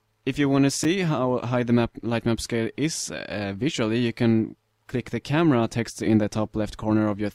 if you want to see how high the map, light map scale is uh, visually, you can click the camera text in the top left corner of your